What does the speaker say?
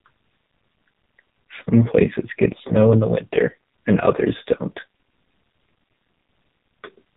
Some places get snow in the winter and others don't.